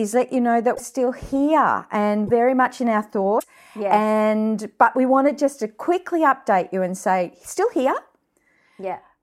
is let you know that still here, and very much in our thoughts. Yes. And but we wanted just to quickly update you and say, still here. Yeah